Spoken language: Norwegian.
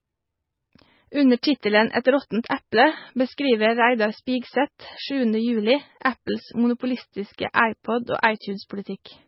Under tittelen "Et råttent eple" beskriver Reidar Spigseth 7. juli Apples monopolistiske iPod- og iTunes-politikk.